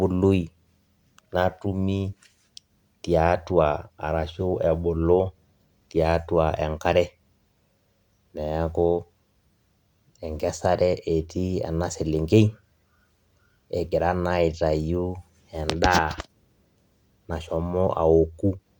natumi tiatua arashu ebulu tiatua enkare. Neeku enkesare etii ena selenkei, egira naa aitayu endaa nashomo aoku